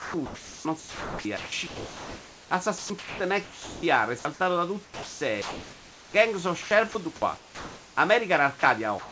Anacrusis, non so cosa sia, 5. Assassin's Creed Nexus VR, saltato da tutti 6. Gangs of Sherwood 4. American Arcadia